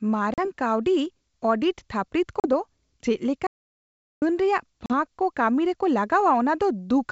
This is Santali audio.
ᱢᱟᱨᱟᱝ ᱠᱟᱹᱣᱰᱤ ᱚᱰᱤᱴ ᱛᱷᱟᱹᱯᱱᱤᱛ ᱠᱚᱫᱚ ᱪᱮᱫ ᱞᱮᱠᱟᱛᱮ ᱟᱹᱱ ᱨᱮᱭᱟᱜ ᱯᱷᱟᱸᱠ ᱠᱚ ᱠᱟᱹᱢᱤ ᱨᱮᱠᱚ ᱞᱟᱜᱟᱣᱟ ᱚᱱᱟᱫᱚ